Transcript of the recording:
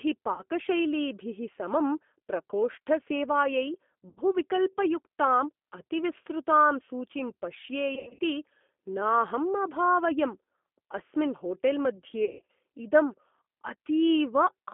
पाकशैलीभिः समं प्रकोष्ठसेवायै बहुविकल्पयुक्ताम् अतिविस्तृतां सूचीं पश्येयम् इति नाहम् अभावयम्। अस्मिन् होटेल्मध्ये इदम् अतीव